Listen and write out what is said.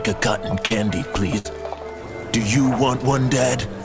a cotton candy, please. Do you want one, Dad?